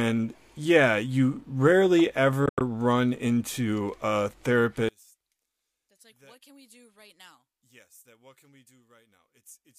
and yeah, you rarely ever run into a therapist that's like that, what can we do right now? Yes, that what can we do right now? It's it's